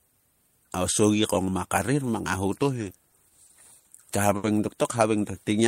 o sogi ko ngma karrir mang a ho to he. Ta havaeng dok to khavaeng dok te ngia